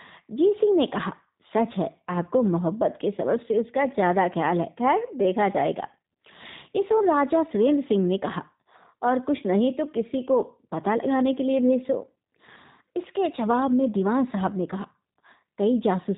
जी सिंह ने कहा सच है आपको मोहब्बत के सबब से उसका ज्यादा ख्याल है खैर देखा जाएगा इस ओर राजा सुरेंद्र सिंह ने कहा और कुछ नहीं तो किसी को पता लगाने के लिए भेजो इसके जवाब में दीवान साहब ने कहा कई जासूसों